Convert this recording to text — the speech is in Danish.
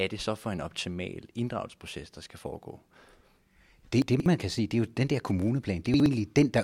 er det så for en optimal inddragelsesproces, der skal foregå? Det, det man kan sige, det er jo den der kommuneplan, det er jo egentlig den, der